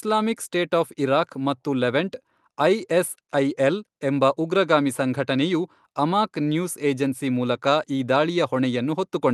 Islamic State of Iraq ಮತ್ತು Levant, ISIL ಎಂಬ ಉಗ್ರಗಾಮಿ ಸಂಘಟನೆಯು ಅಮಾಕ್ ನ್ಯೂಸ್ ಏಜೆನ್ಸಿ ಮೂಲಕ ಈ ದಾಳಿಯ ಹೊಣೆಯನ್ನು ಹೊತ್ತುಕೊಂಡಿದೆ.